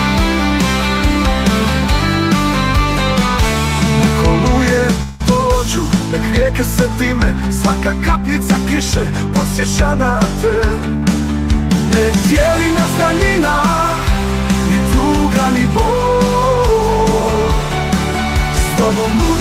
rijeke se dime Svaka kapljica kiše posjeća na te Ne dijeli nas danjina Ni tuga ni bol S tobom